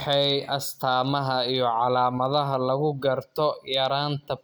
maxay calaamadaha iyo calaamadaha lagu garto yaraanta